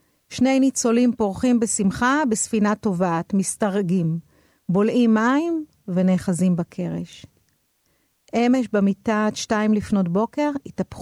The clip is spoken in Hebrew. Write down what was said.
שני ניצולים פורחים בשמחה בספינה טובעת, מסתרגים. בולעים מים ונאחזים בקרש. אמש במיטה עד שתיים לפנות בוקר התהפכו